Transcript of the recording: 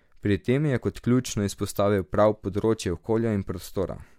Pri tem je kot ključno izpostavil prav področje okolja in prostora.